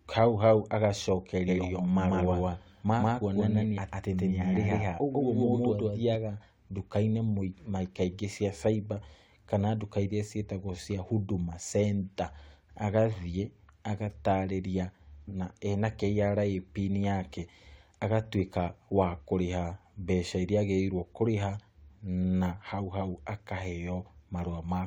hau hau agacokerio marũa makuonania nĩarĩha. Ũguo mũndũ athiaga nduka-inĩ na kaingĩ cia cyber, kana nduka-inĩ iria ciĩtagwo cia Huduma Center agathiĩ, agatarĩria na ena KRA PIN yake, agatuĩka wakũrĩha mbeca iria agĩrĩirwo nĩ kũrĩha, na hau hau akaheyo marũa